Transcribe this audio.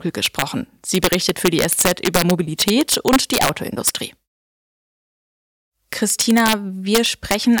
gesprochen. Sie berichtet für die SZ über Mobilität und die Autoindustrie. Christina, wir sprechen